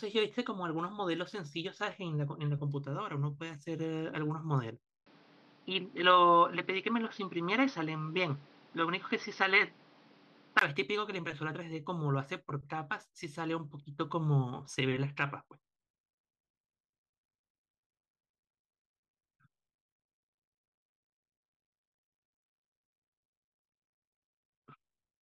yo hice como algunos modelos sencillos, ¿sabes? En la, co- en la computadora, uno puede hacer eh, algunos modelos. Y lo, le pedí que me los imprimiera y salen bien. Lo único que sí sale, ¿sabes? Típico que la impresora tres d como lo hace por capas, sí sale un poquito como se ve las capas, pues.